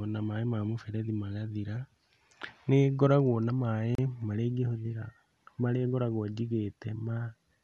na maaĩ ma mũberethi magathira, nĩ ngoragwo na maaĩ marĩa ingĩhũthĩra nĩ harĩa maaĩ ngoragwo njigĩte ma